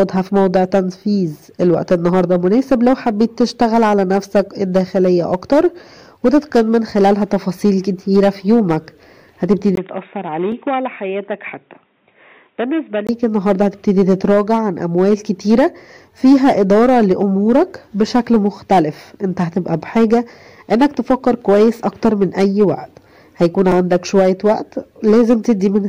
في موضع تنفيذ الوقت النهاردة مناسب لو حبيت تشتغل على نفسك الداخلية أكتر وتتقن من خلالها تفاصيل كتيرة في يومك هتبتدي تأثر عليك وعلى حياتك حتى بالنسبة ليك النهاردة هتبتدي تتراجع عن أموال كتيرة فيها إدارة لأمورك بشكل مختلف انت هتبقى بحاجة انك تفكر كويس أكتر من أي وقت هيكون عندك شوية وقت لازم تدي من